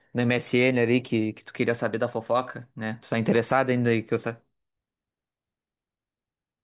no MSN ali que, que tu queria saber da fofoca, né? Tu tá interessado ainda aí que eu sa...